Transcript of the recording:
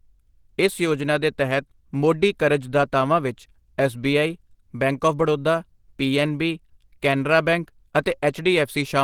ਇਸ ਯੋਜਨਾ ਦੇ ਤਹਿਤ ਮੋਢੀ ਕਰਜ਼ ਦਾਤਾਵਾਂ ਵਿੱਚ S B I, Bank of Baroda, P N B, Canara Bank ਅਤੇ ਐੱਚ ਡੀ ਐੱਫ ਸੀ